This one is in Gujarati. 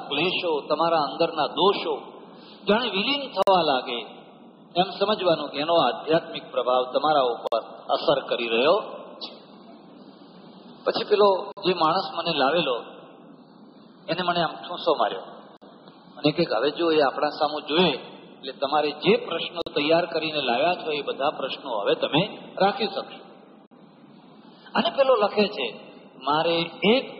ક્લેશો તમારા અંદરના દોષો જાણે વિલીન થવા લાગે એમ સમજવાનું કે એનો આધ્યાત્મિક પ્રભાવ તમારા ઉપર અસર કરી રહ્યો છે પછી પેલો જે માણસ મને લાવેલો એને મને આમ ઠૂંસો માર્યો અને કે હવે જો એ આપણા સામુ જોઈએ એટલે તમારે જે પ્રશ્નો તૈયાર કરીને લાવ્યા છો એ બધા પ્રશ્નો હવે તમે રાખી શકશો અને પેલો લખે છે મારે એક